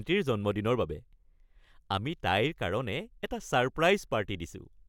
ভণ্টিৰ জন্মদিনৰ বাবে। আমি তাইৰ কাৰণে এটা ছাৰপ্ৰাইজ পাৰ্টি দিছোঁ।